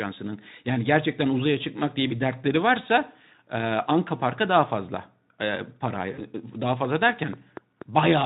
Ajansı'nın. Yani gerçekten uzaya çıkmak diye bir dertleri varsa e, Anka Park'a daha fazla e, para e, daha fazla derken bayağı